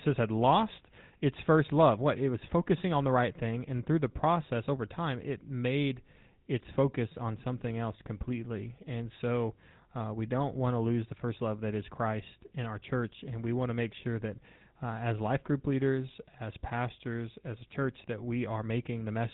had lost its first love. What it was focusing on the right thing, and through the process over time, it made its focus on something else completely. And so uh, we don't want to lose the first love that is Christ in our church. And we want to make sure that uh, as life group leaders, as pastors, as a church, that we are making the